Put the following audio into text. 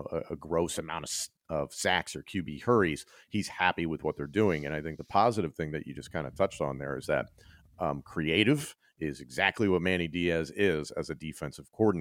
a, a gross amount of of sacks or QB hurries. He's happy with what they're doing. And I think the positive thing that you just kind of touched on there is that um, creative is exactly what Manny Diaz is as a defensive coordinator.